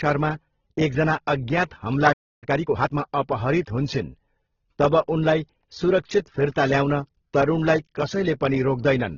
शर्मा एकजना अज्ञात हमलाकारीको हातमा अपहरित हुन्छिन्, तब उनलाई सुरक्षित फिर्ता ल्याउन तरुणलाई कसैले पनि रोक्दैनन्।